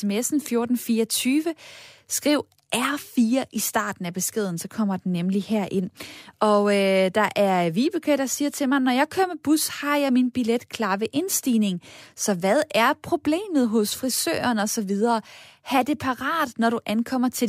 sms'en 1424. Skriv R4 i starten af beskeden, så kommer den nemlig her ind. Og øh, der er Vibeke, der siger til mig, når jeg kører med bus, har jeg min billet klar ved indstigning. Så hvad er problemet hos frisøren og så videre? Ha' det parat, når du ankommer til